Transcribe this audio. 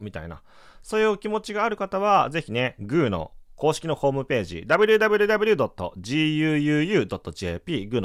うみたいな。そういう気持ちがある方は、ぜひね、グーの公式のホームページ、www.guuu.jp、グー